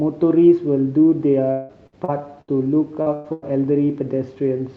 motorist will do their part to look out for elderly pedestrians